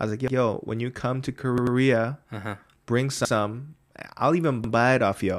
I was like, yo, when you come to Korea, uh-huh. bring some. I'll even buy it off